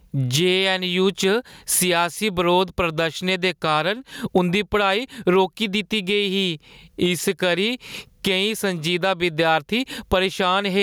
JNU. च सियासी बरोध प्रदर्शनें दे कारण उंʼदी पढ़ाई रोकी दित्ती गेई ही, इस करी केईं संजीदा विद्यार्थी परेशान